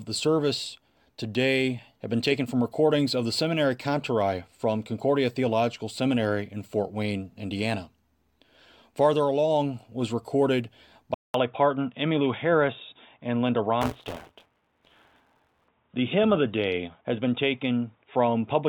the service today have been taken from recordings of the seminary Kantorei from Concordia Theological Seminary in Fort Wayne, Indiana. Farther Along was recorded by Dolly Parton, Emmylou Harris, and Linda Ronstadt. The hymn of the day has been taken from public